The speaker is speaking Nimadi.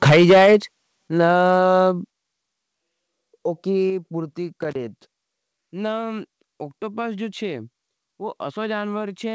खायी जायज़। ऊ की पूर्ति करेज़। ऑक्टोपस जो चे वो ऐसा जानवर चे।